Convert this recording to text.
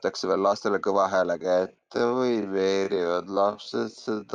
loetakse veel lastele kõva häälega ette või veerivad lapsed seda